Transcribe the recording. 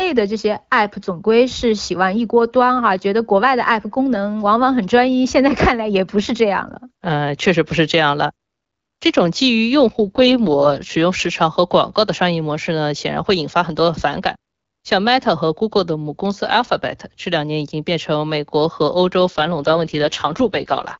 内的这些 App 总归是洗完一锅端哈，觉得国外的 App 功能往往很专一，现在看来也不是这样了。呃，确实不是这样了。这种基于用户规模、使用时长和广告的商业模式呢，显然会引发很多的反感。像 Meta 和 Google 的母公司 Alphabet，这两年已经变成美国和欧洲反垄断问题的常驻被告了。